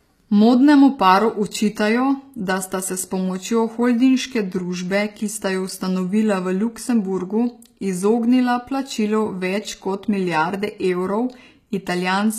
Modnemu paru očitajo, da sta se s pomočjo holdinške družbe, ki sta jo ustanovila v Luksemburgu, izognila plačilu več kot milijarde evrov italijanskim